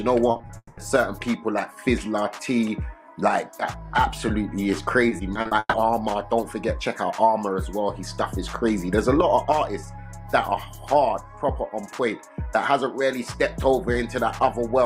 you know what there's certain people like Fizzler T like that absolutely is crazy, man. Like Armor, don't forget check out Armor as well. His stuff is crazy. There's a lot of artists that are hard, proper on point, that hasn't really stepped over into that other world.